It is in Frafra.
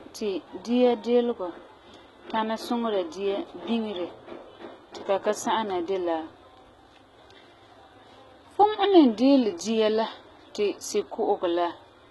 di dia diilegɔ tana suŋera dia biŋere ti la ka tana sa'ana de la: Fum n ni diilɛ dia la ti si ku'ugɛ la,